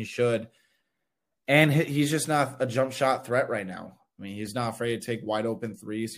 should. And he's just not a jump shot threat right now. I mean, he's not afraid to take wide open threes.